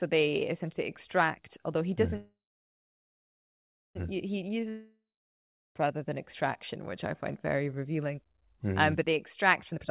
they essentially extract, although he doesn't, mm-hmm. he uses rather than extraction, which I find very revealing. Mm-hmm. Um, mm. but they extract from the